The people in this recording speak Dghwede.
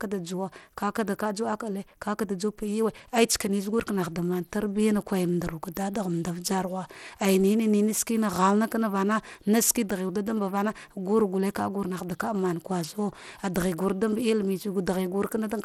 kakada juwa kaka da kaka juwa da akale kada ju baɗa yume tsane zagur matsa man tarbiya eh tsarkane zugur natsa mo tarbiya ahran kwamdauya dadaghmadau jaighu aya nenene skene ghalkanavana sake daghewude dambevana, gurgate kagur nada man kuzu, adaghe gurda mana ldimo ɗaghe gurdam